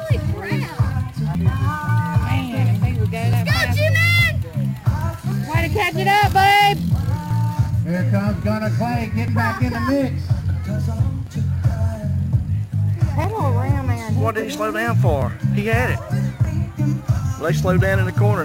crap. Man, I think we got man to catch it up, babe. Here comes Gunner Clay getting back in the mix. what did he slow down for? He had it. They slowed down in the corner, and